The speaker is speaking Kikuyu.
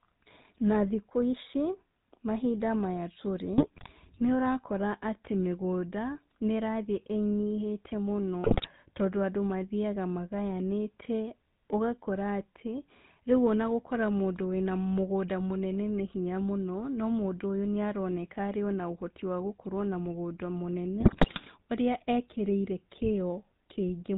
na thikú ici, mahinda maya tũrĩ, nĩũrakora atĩ mĩgũnda, nĩrathiĩ ĩnyihĩte mũno tondũ andũ mathiaga magayanĩte ũgakora atĩ rĩu ona gũkora mũndũ wĩna mũgũnda mũnene nĩ hinya mũno no mũndũ ũyũ nĩaroneka arĩ ona ũhoti wa gũkorwo na múgũnda mũnene, ũrĩa ekĩrĩire kĩo kĩingĩ